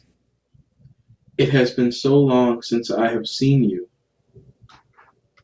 It has been so long since I have seen you!